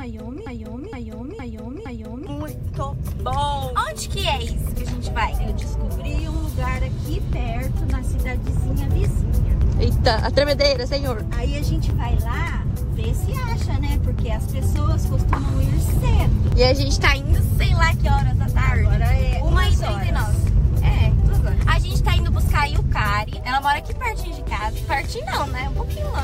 muito bom. Onde que é isso que a gente vai? Eu descobri um lugar aqui perto, na cidadezinha vizinha. Eita, a tremedeira, senhor. Aí a gente vai lá ver se acha, né? Porque as pessoas costumam ir cedo. E a gente tá indo sei lá que horas da tarde. Agora é Uma e nós. É, duas horas. A gente tá a Yukari. Ela mora aqui pertinho de casa. Pertinho não, né? Um pouquinho longe,